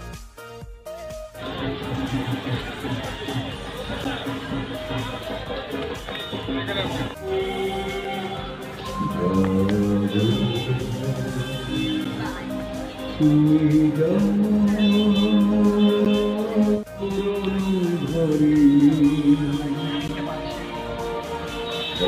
Thank you. ঠাকুর দেখতে